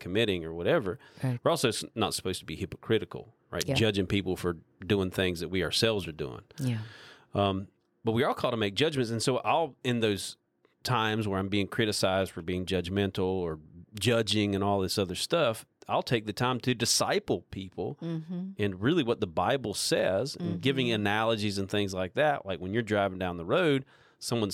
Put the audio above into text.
committing or whatever, right. we're also not supposed to be hypocritical, right? Yeah. Judging people for doing things that we ourselves are doing. Yeah. Um, but we are called to make judgments. And so I'll, in those times where I'm being criticized for being judgmental or judging and all this other stuff, I'll take the time to disciple people mm-hmm. and really what the Bible says and mm-hmm. giving analogies and things like that. Like when you're driving down the road, someone